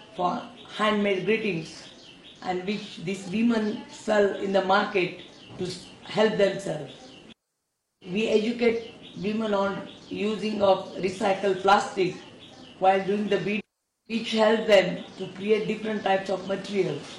for handmade greetings and which these women sell in the market to help themselves. We educate women on using of recycled plastic while doing the bead, each helps them to create different types of material